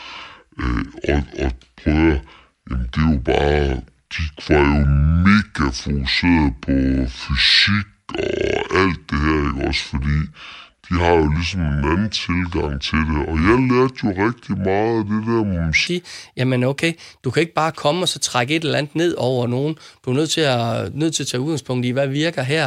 øh, og, og prøve jamen det er jo bare, de var jo mega fokuseret på fysik og alt det her, ikke også, fordi de har jo ligesom en anden tilgang til det, og jeg lærte jo rigtig meget af det der, må man sige, jamen okay, du kan ikke bare komme og så trække et eller andet ned over nogen, du er nødt til at, nødt til at tage udgangspunkt i, hvad virker her,